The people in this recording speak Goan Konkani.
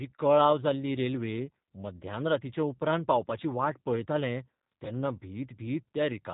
कळाव जाल्ली रेल्वे मध्यानरातींच्या उपरांत पावपाची वाट पळयतालें तेन्ना भितभीत त्या रिकाम्या